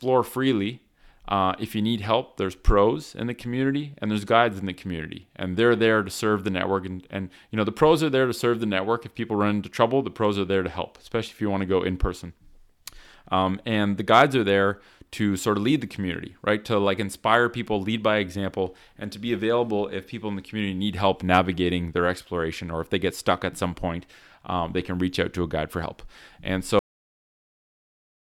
freely. Uh, if you need help, there's pros in the community and there's guides in the community, and they're there to serve the network. And, and you know the pros are there to serve the network. If people run into trouble, the pros are there to help, especially if you want to go in person. Um, and the guides are there to sort of lead the community, right? To like inspire people, lead by example, and to be available if people in the community need help navigating their exploration or if they get stuck at some point, um, they can reach out to a guide for help. And so